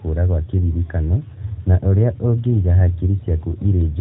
kũra gwa kĩririkano na ũrĩa ũngĩiga hakiri ciaku irĩ